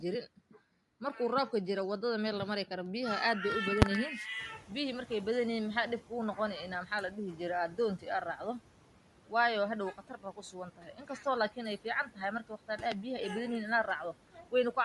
jirin marku roobka jiro wadadha mel la mari karo biyaha ad aye ubadhayihin biyihi marke badhayihin mxa diib kugu noqoni maxa la diixi jire doonta aaad raacdo waayo haadow khtaar ba ku suugantahay in kasto lakini ee fiicantahay markii biyaha ee badhayihin ina raacdo weyna ku